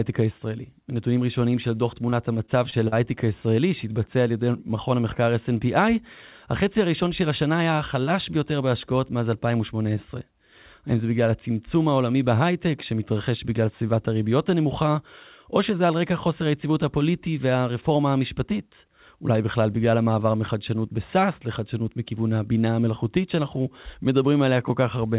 בהייטק הישראלי. נתונים ראשוניים של דוח תמונת המצב של ההייטק הישראלי שהתבצע על ידי מכון המחקר SNPI, החצי הראשון של השנה היה החלש ביותר בהשקעות מאז 2018. האם זה בגלל הצמצום העולמי בהייטק שמתרחש בגלל סביבת הריביות הנמוכה, או שזה על רקע חוסר היציבות הפוליטי והרפורמה המשפטית? אולי בכלל בגלל המעבר מחדשנות בסאס לחדשנות מכיוון הבינה המלאכותית שאנחנו מדברים עליה כל כך הרבה.